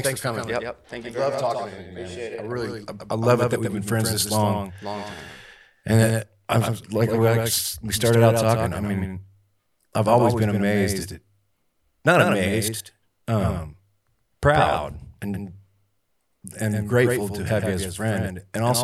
thanks for coming. Yep. Thank you very love much. Love talking to you, man. Appreciate it. I really, I, I, love it that we've been friends this long. Long time. And it, I was like, like, we started out talking. I mean, I've always been amazed at, not amazed, um, proud and and grateful to have you as a friend, and